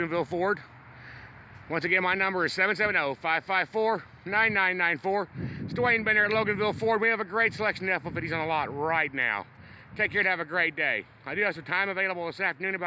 Loganville Ford. Once again, my number is 770-554-9994. It's Dwayne Benner at Loganville Ford. We have a great selection of F-150s on the lot right now. Take care and have a great day. I do have some time available this afternoon